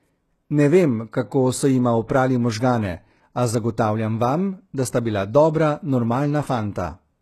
Ne vem, kako so jima oprali možgane, a zagotavljam vam, da sta bila dobra, normalna fanta.